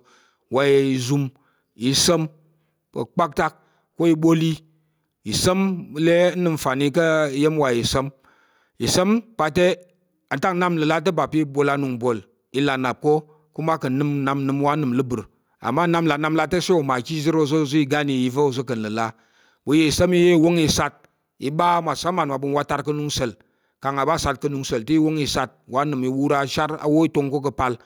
wa ìzum, ìsa̱m, pa̱ kpaktak ko iboli, ìsa̱m le i nəm nfani ka̱ iya̱m wa ìsa̱m, ìsa̱m pa te, ka̱ atak nnap nləlà te ba pa̱ i bol anung bol i là nnap ko, kuma ka̱ nəm nap nəm wa anəmləbər, ama nnap nləlà te oma ka̱ ìzər oza̱ i gane iva ̱ oza̱ ka̱ nləlà ɓu ya ìsa̱m iya i wong i sat i ɓa masamam mmaɓu ka̱ nwatar ka̱ anung asa̱l kang a ɓa sat ka̱ anung sa̱l te i wong i sat wa anəm i wur ashar awoi tong ká̱ ka̱ apal